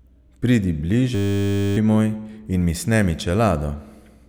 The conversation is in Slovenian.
Pridi bliže, moj, in mi snemi čelado.